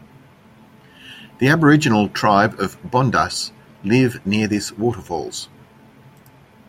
The aboriginal tribe of 'Bondas' live near this waterfalls.